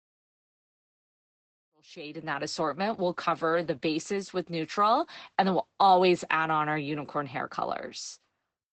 have every single neutral shade in that assortment. We'll cover the bases with neutral and then we'll always add on our unicorn hair colors.